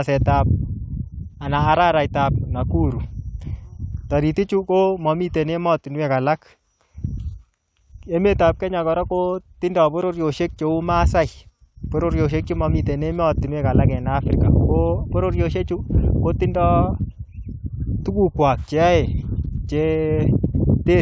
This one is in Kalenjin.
nganasetab ana araraitab Nakuru. Tariti chu komamiten ematinuek alak. Emetab Kenya kora kotindo bororieosiek cheu maasai. Bororiosiek chemamiten ematinwek alak en Afrika. Ko bororiosiechu kotindo tugukwak cheyoe che